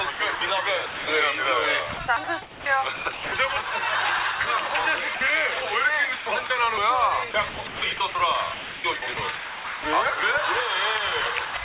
미나가 제일 미나가. 자, 한잔 시켜요. 혼자 시켜. 왜 이렇게 요즘 혼자 나는 거야? 야, 꼼짝을 잊었더라. 이거 정도.